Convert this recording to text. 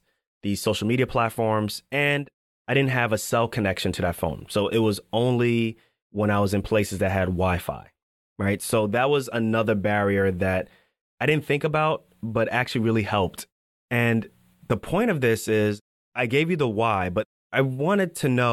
these social media platforms and I didn't have a cell connection to that phone. So it was only when I was in places that had Wi Fi, right? So that was another barrier that I didn't think about, but actually really helped. And the point of this is I gave you the why, but I wanted to know